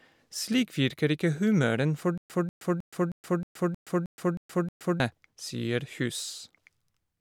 Slik virker ikke humoren sier Kjus.